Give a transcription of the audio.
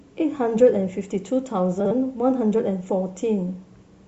eight hundred and fifty two thousand One Hundred and fourteen